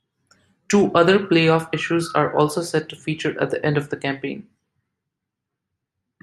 Two-other play-off issues are also set to feature at the end of the campaign.